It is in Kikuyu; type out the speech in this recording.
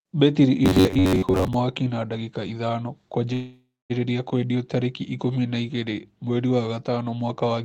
Mbetiri ĩrĩa ĩraihũra mwaki na dagĩka ithano kwanjĩrĩria kwendio tarĩki ikũmi na igĩrĩ mweri wa gatano mwaka wa